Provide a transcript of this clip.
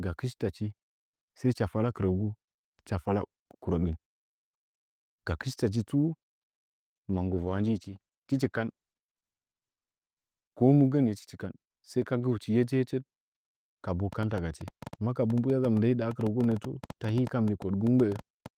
ga kɨshitchi hicha fala kɨragu hicha fala kurəɓin, ga kɨshiachu tsu ma nggɨruwaha njichi tichi kan komu gənye tichi kan sa ka guchu yegəyegəd kabu kanta gachi, makabumbu’yaga mɨndə hidə akɨrəgunnətsu ta hɨkan ləkodgu mɨ mgbəə